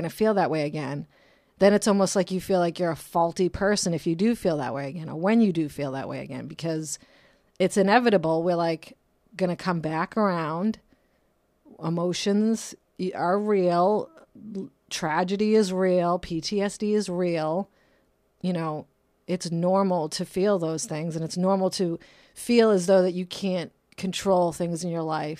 going to feel that way again then it's almost like you feel like you're a faulty person if you do feel that way again or when you do feel that way again because it's inevitable we're like going to come back around emotions are real. Tragedy is real. PTSD is real. You know, it's normal to feel those things and it's normal to feel as though that you can't control things in your life.